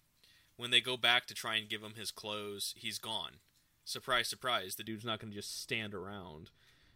when they go back to try and give him his clothes, he's gone. Surprise, surprise! The dude's not going to just stand around.